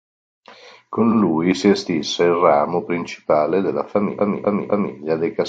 Con lui si estinse il ramo principale della famiglia dei